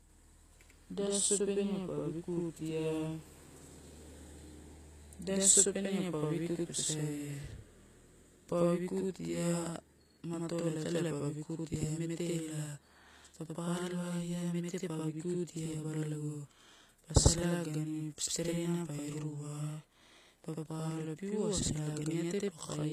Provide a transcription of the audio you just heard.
Ida sosopenea pa wikutia pa wikutia matola italai pa wikutia, mete la. Taupa aloaia mete pa wikutia ba lago pa salagani steereina pa irua, taupa aloa piua salagani ate paku